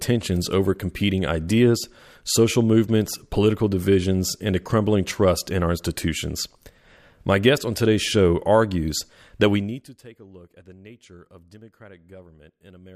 tensions over competing ideas, social movements, political divisions, and a crumbling trust in our institutions. My guest on today's show argues that we need to take a look at the nature of democratic government in